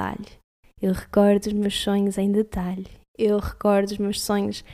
detalhe. Eu recordo os meus sonhos em detalhe eu recordo os meus sonhos